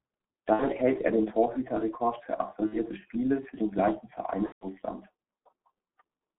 Damit hält er den Torhüter-Rekord für absolvierte Spiele für den gleichen Verein Russland.